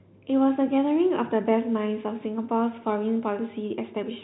it was a gathering of the best minds of Singapore's foreign policy establishment